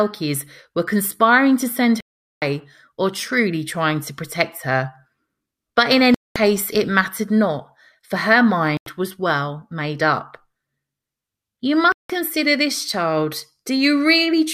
Selkies were conspiring to send away or truly trying to protect her. But in any case, it mattered not, for her mind was well made up. You must consider this, child. Do you really